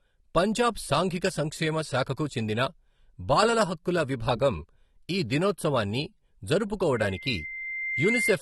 పంజాబ్ సాంఘిక సంక్షేమ శాఖకు చెందిన బాలల హక్కుల విభాగం ఈ దినోత్సవాన్ని జరుపుకోవడానికి యూనిసెఫ్తో